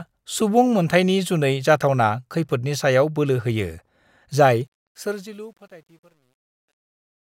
सुबुं मोनथाइनि जुनै जाथावना खैफोदनि सायाव बोलो होयो, जाय सोरजिलु फोथाइथिफोरनि फिथाइ महरै